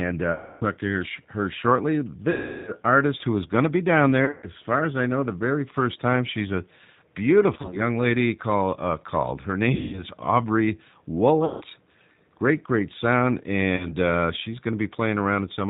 and uh, talk to her, her shortly. This artist who is going to be down there, as far as I know, the very first time. She's a beautiful young lady call, uh, called. Her name is Aubrey Woollett. Great, great sound, and uh, she's going to be playing around at some